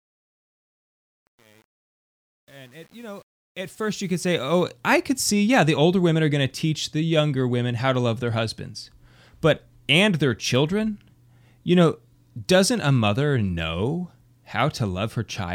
Okay. And at you know, at first you could say, "Oh, I could see, yeah, the older women are going to teach the younger women how to love their husbands." But and their children. You know, doesn't a mother know how to love her child?